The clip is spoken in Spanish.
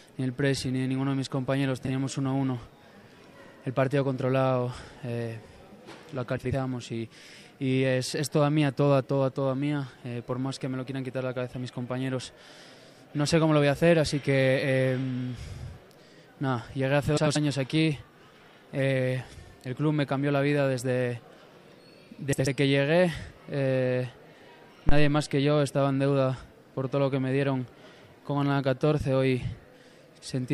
ni el Presi, ni de ninguno de mis compañeros, teníamos uno a uno, el partido controlado, eh, lo acariciamos y, es, toda mía, toda, toda, toda mía, eh, por más que me lo quieran quitar la cabeza a mis compañeros, no sé cómo lo voy a hacer, así que em, nada, llegué hace dos años aquí, el club me cambió la vida desde desde que llegué, eh, nadie más que yo estaba en deuda por todo lo que me dieron con la 14. Hoy sentí